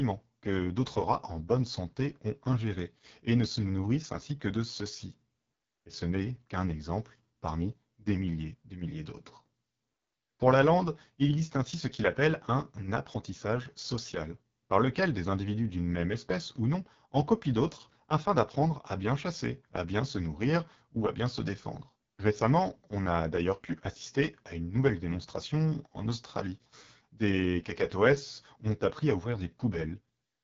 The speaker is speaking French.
aliments que d'autres rats en bonne santé ont ingérés et ne se nourrissent ainsi que de ceux-ci. Et ce n'est qu'un exemple parmi des milliers de milliers d'autres. Pour la lande, il existe ainsi ce qu'il appelle un apprentissage social par lequel des individus d'une même espèce ou non en copient d'autres afin d'apprendre à bien chasser, à bien se nourrir ou à bien se défendre. Récemment, on a d'ailleurs pu assister à une nouvelle démonstration en Australie. Des cacatoès ont appris à ouvrir des poubelles,